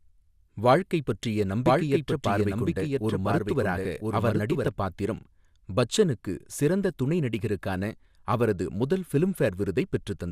வாழ்க்கை பற்றிய நம்பிக்கையற்ற பார்வை கொண்ட ஒரு மருத்துவராக அவர் நடித்த பாத்திரம் பச்சனுக்கு சிறந்த துணை நடிகருக்கான அவரது முதல் ஃபிலிம்ஃபேர் விருதைப் பெற்றுத்